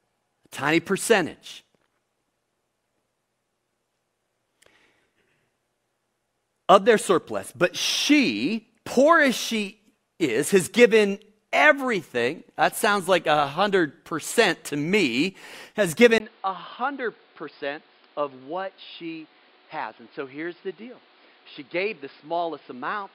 a tiny percentage. Of their surplus, but she, poor as she is, has given everything, that sounds like 100% to me, has given 100% of what she has. And so here's the deal she gave the smallest amount,